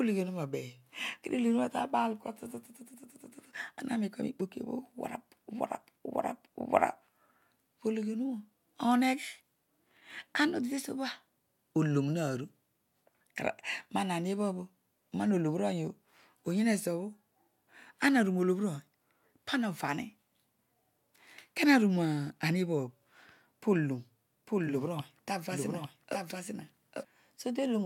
kohoynomuro aben ologhanurar tabaal kua tutu oghe owara onenie, cur nedite srapobho autz olooro na ril, ema mebhaer obha angdok ony oh oyhe zoblo, ana arru paolobil oay paana anaru roamerhath po olobhic ooy takazing otu socholoon